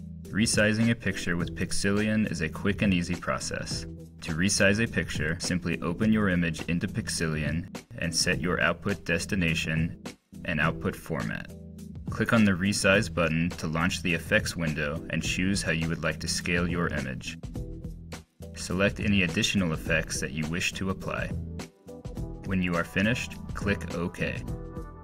Resizing a picture with Pixillion is a quick and easy process. To resize a picture, simply open your image into Pixillion and set your output destination and output format. Click on the Resize button to launch the effects window and choose how you would like to scale your image. Select any additional effects that you wish to apply. When you are finished, click OK.